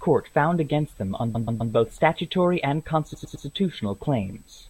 court found against them on both statutory and constitutional claims.